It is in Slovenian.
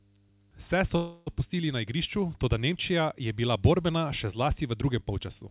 Vse so pustili na igrišču, toda Nemčija je bila borbena, še zlasti v drugem polčasu.